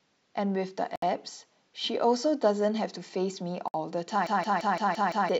and with the apps she also doesn't have to face me all the time said